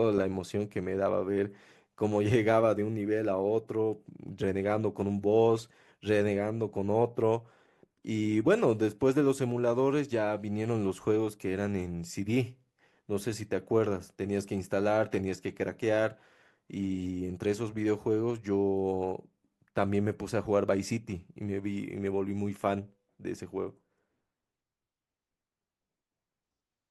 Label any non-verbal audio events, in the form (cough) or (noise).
la emoción que me daba ver cómo (laughs) llegaba de un nivel a otro, renegando con un boss, renegando con otro. Y bueno, después de los emuladores ya vinieron los juegos que eran en CD. No sé si te acuerdas, tenías que instalar, tenías que craquear. Y entre esos videojuegos yo también me puse a jugar Vice City y me vi, y me volví muy fan de ese juego.